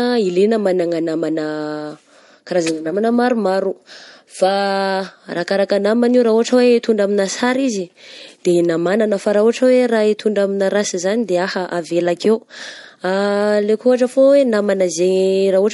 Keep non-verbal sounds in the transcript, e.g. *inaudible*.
ah, ilaigna manana namagna karazagna *noise* namagna maromaro, fa arakaraka namagna io, raha ohatra hoe hitondra amigna sara izy, de inamagnana, fa raha ohatra hoe raha hitondra amigna rasy zany de aha avelako eo, *hesitation* alaiko ohatra fô hoe namagna ze raha